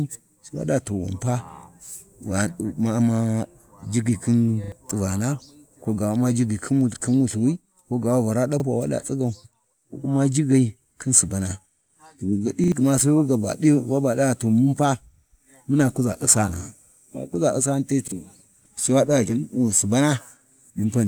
Sai wa ɗa ba to wanfa, ma U'ma jigyi khin t’ivana ko ga wa u'ma jigyi khin Wulthuwi koga wa Vara dapu waɗa tsigau Wu U'ma rigai khin Subana, daga ɗi gama Sai waba ɗa gma munfa muna kuʒa Ussana, wa kuʒa Usaani te, to Sai wa ɗa Subana to munpu ghi